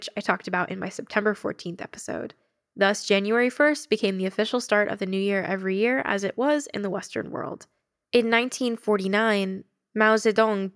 I talked about in my September 14th episode. Thus, January 1st became the official start of the new year every year as it was in the Western world. In 1949, Mao Zedong